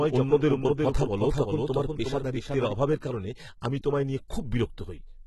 যখন অন্যদের ওপর কথা বল, তখন তোমার পেশাদারিত্বের অভাবের কারণে আমি তোমায় নিয়ে খুব বিরক্ত হই।